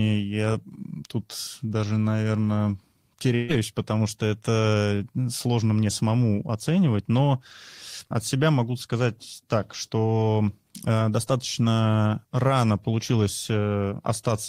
я тут даже, наверное, теряюсь, потому что это сложно мне самому оценивать, но от себя могу сказать так, что э, достаточно рано получилось э, остаться